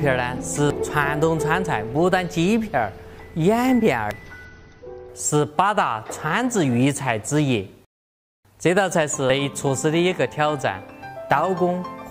片儿呢，是传统川菜牡丹鸡片儿演变而是八大川字御菜之一。这道菜是对厨师的一个挑战，刀工、